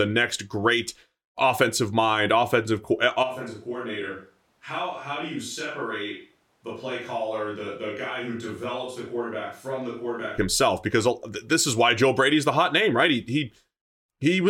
next great offensive mind, offensive co- eh, offensive coordinator, how how do you separate the play caller, the the guy who develops the quarterback from the quarterback himself? Because this is why Joe Brady's the hot name, right? He he he was